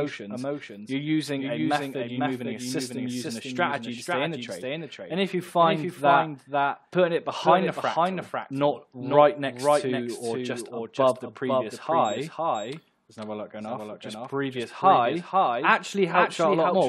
emotions. You're using a method, you're moving a system, using a strategy to stay in the trade. And if you find that putting it behind the fractal, not right next to or just above the previous high, there's no light going off, just previous high, actually helps